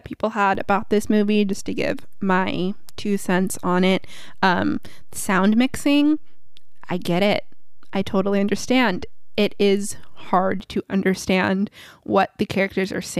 people had about this movie just to give my two cents on it. Um, sound mixing, I get it. I totally understand it is hard to understand what the characters are